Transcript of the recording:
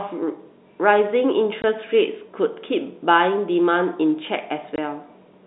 of rising interest rates could keep buying demand in check as well